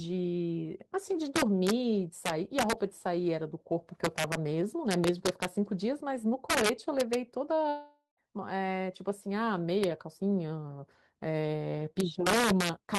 de, assim, de dormir, de sair. E a roupa de sair era do corpo que eu tava mesmo, né? Mesmo que eu ia ficar cinco dias, mas no colete eu levei toda é, tipo assim, ah, meia, calcinha, é, pijama, cabe,